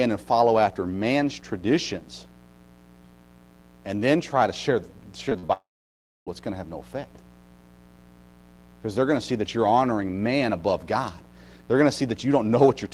in and follow after man's traditions and then try to share, share the Bible it's going to have no effect. Because they're going to see that you're honoring man above God. They're going to see that you don't know what you're